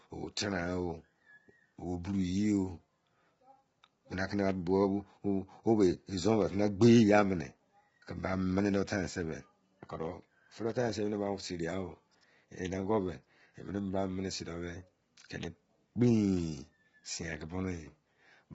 o teran o, o bru yi yo. Efi do tain se, emini ba serigha o. Enango be, emini ba meni sin do be, i mini keni gbein. Sinyai ki bunu yi.